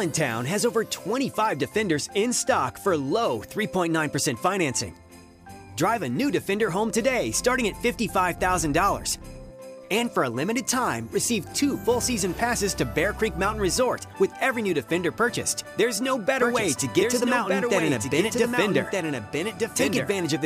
Allentown has over 25 Defenders in stock for low 3.9% financing. Drive a new Defender home today starting at $55,000. And for a limited time, receive two full season passes to Bear Creek Mountain Resort with every new Defender purchased. There's no better way to get to the mountain than in a Bennett Defender. Take advantage of